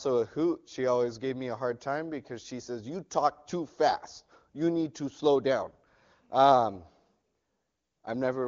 a hoot. She always gave me a hard time because she says, "You talk too fast. You need to slow down." Um, I've never